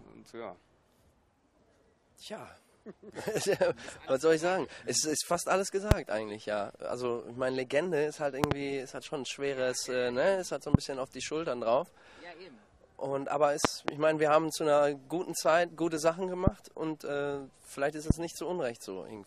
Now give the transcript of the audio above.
Und ja. Tja, Was soll ich sagen? Es ist fast alles gesagt eigentlich, ja. Also ich meine, Legende ist halt irgendwie, es hat schon ein schweres, äh, ne? Es hat so ein bisschen auf die Schultern drauf. Ja, eben. Und aber es, ich meine, wir haben zu einer guten Zeit gute Sachen gemacht und äh, vielleicht ist es nicht zu Unrecht so irgendwie.